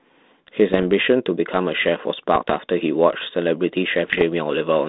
his ambition to become a chef was sparked after he watched celebrity chef Jamie Oliver on